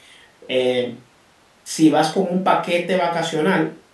Eh, si vas con un paquete vacacional,